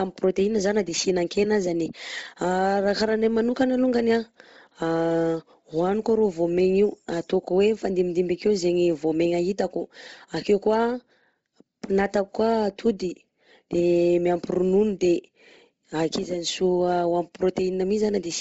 ampy protéine zaho na de tsy ihinan-kena azany e, raha kara anay manokana alongany an hoaniko arao vaomegna io ataoko hoe mifandimbindimby akeo zegny vaomegna hitako, akeo koà pitanatako koà atody de miampy ronono de akezany tsy ho ho ampy protéine mi zaho na de tsy